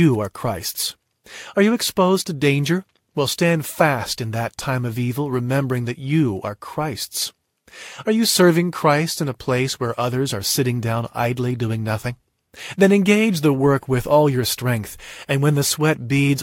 you are Christ's. Are you exposed to danger? Well, stand fast in that time of evil, remembering that you are Christ's. Are you serving Christ in a place where others are sitting down idly doing nothing? Then engage the work with all your strength, and when the sweat beads